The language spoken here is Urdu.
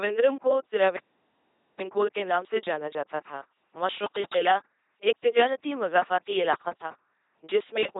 ترویندرم کو تراوینکور کے نام سے جانا جاتا تھا، مشرقی قلعہ ایک تجارتی مضافاتی علاقہ تھا جس میں